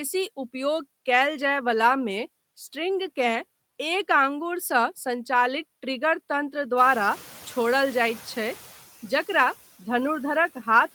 बेसी उपयोग कयल जाय वलामे स्ट्रिंगकेँ एक आङ्गुरसँ सञ्चालित ट्रिगर तन्त्र द्वारा छोड़ल जाइत छै जकरा धनुर्धरक हाथमे